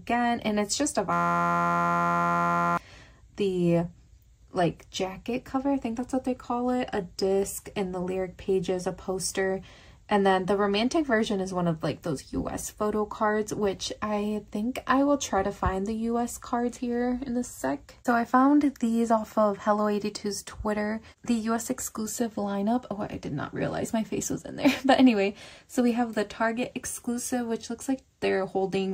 again and it's just a the like jacket cover, I think that's what they call it, a disc and the lyric pages, a poster. And then the romantic version is one of like those US photo cards, which I think I will try to find the US cards here in a sec. So I found these off of Hello82's Twitter, the US exclusive lineup. Oh, I did not realize my face was in there. But anyway, so we have the Target exclusive, which looks like they're holding